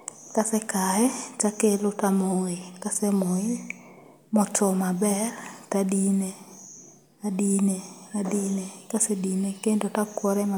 kasekaye takelo tamoye. Kasemoye motuo maber, tadine, adine, adine, kasedine kendo takwore